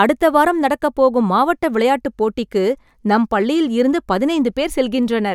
அடுத்த வாரம் நடக்கப் போகும் மாவட்ட விளையாட்டுப் போட்டிக்கு நம் பள்ளியில் இருந்து பதினைந்து பேர் செல்கின்றனர்